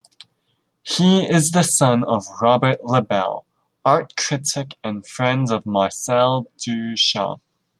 He is the son of Robert Lebel, art critic and friend of Marcel Duchamp.